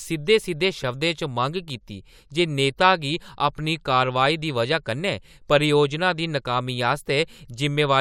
सिद्धे-सिद्धे शब्दें च मंग कीती जे नेता गी अपनी कारवाई दी व’जा कन्नै परियोजना दी नकामी आस्तै जुम्मेवारी